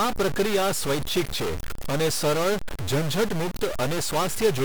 આ પ્રક્રિયા સ્વૈચ્છિક છે, અને સરળ, ઝંઝટ મુક્ત અને સ્વાસ્થ્ય